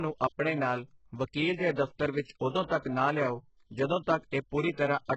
ਨੂੰ ਆਪਣੇ ਨਾਲ ਵਕੀਲ ਦੇ ਦਫ਼ਤਰ ਵਿੱਚ ਉਦੋਂ ਤੱਕ ਨਾ ਲਿਆਓ ਜਦੋਂ ਤੱਕ ਇਹ ਪੂਰੀ ਤਰ੍ਹਾਂ